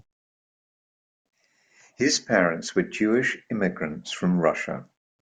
His parents were Jewish immigrants from Russia.